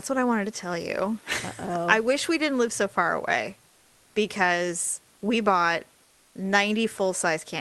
what I wanted to tell you. oh I wish we didn't live so far away because we bought 90 full size candy